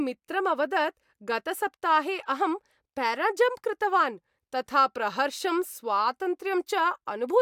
मित्रम् अवदत् गतसप्ताहे अहं प्याराजम्प् कृतवान्, तथा प्रहर्षं, स्वातन्त्र्यं च